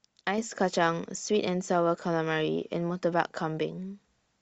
Ice Kachang Sweet and Sour Calamari and Murtabak Kambing